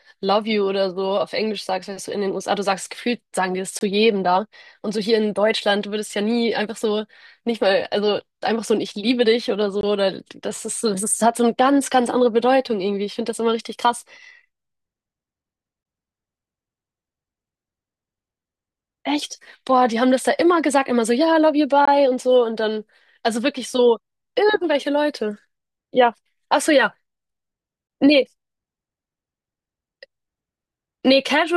Love you oder so auf Englisch sagst, weißt du, in den USA, du sagst gefühlt, sagen die das zu jedem da. Und so hier in Deutschland, du würdest ja nie einfach so, nicht mal, also einfach so ein Ich liebe dich oder so, oder das ist, so- das ist, hat so eine ganz, ganz andere Bedeutung irgendwie. Ich finde das immer richtig krass. Echt? Boah, die haben das da immer gesagt, immer so, ja, love you, bye und so. Und dann, also wirklich so, irgendwelche Leute. Ja. Ach so, ja. Nee. Nee, casually